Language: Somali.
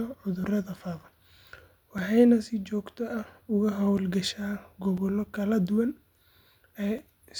cudurrada faafa, waxayna si joogto ah uga howl gashaa gobollo kala duwan